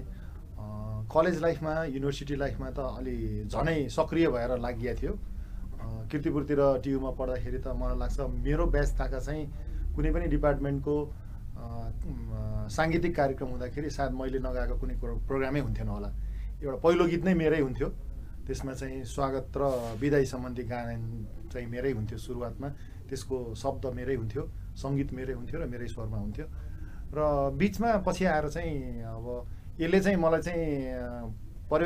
college लाइफमा university लाइफमा त अलि झनै सक्रिय भएर लागि थियो किर्तिपुरतिर टियुमा पढ्दाखेरि त मलाई लाग्छ मेरो ब्याच थाका चाहिँ कुनै पनि डिपार्टमेन्टको साङ्गीतिक कार्यक्रम हुँदाखेरि सायद मैले नगाएको कुनै कुरो प्रोग्रामै हुन्थेन होला एउटा पहिलो गीत नै मेरै हुन्थ्यो त्यसमा चाहिँ स्वागत र विदाई सम्बन्धी गायन चाहिँ मेरै हुन्थ्यो सुरुवातमा त्यसको शब्द मेरै हुन्थ्यो सङ्गीत मेरै हुन्थ्यो र मेरै स्वरमा हुन्थ्यो र बिचमा पछि आएर चाहिँ अब यसले चाहिँ मलाई चाहिँ